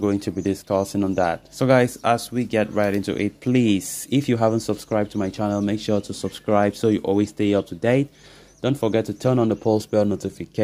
going to be discussing on that. So guys, as we get right into it, please, if you haven't subscribed to my channel, make sure to subscribe so you always stay up to date. Don't forget to turn on the post bell notification